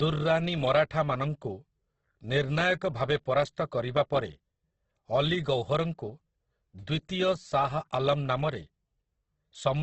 ଦୁର୍‌ରାନୀ ମରାଠାମାନଙ୍କୁ ନିର୍ଣ୍ଣାୟକ ଭାବେ ପରାସ୍ତ କରିବା ପରେ, ଅଲୀ ଗୌହରଙ୍କୁ ଦ୍ୱିତୀୟ ଶାହ୍ ଆଲମ୍ ନାମରେ